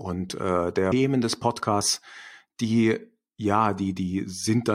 Und äh, der Themen des Podcasts, die ja, die, die sind